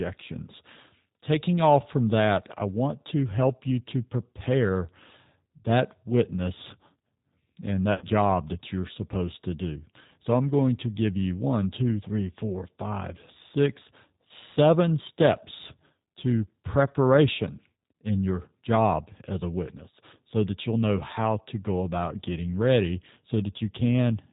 objections. Taking off from that, I want to help you to prepare that witness and that job that you're supposed to do. So I'm going to give you one, two, three, four, five, six, seven steps to preparation in your job as a witness so that you'll know how to go about getting ready so that you can